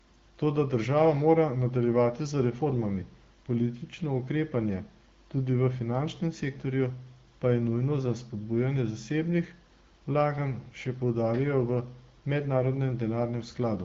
Toda država mora nadaljevati z reformami, politično ukrepanje, tudi v finančnem sektorju, pa je nujno za spodbujanje zasebnih vlaganj, še poudarjajo v Mednarodnem denarnem skladu.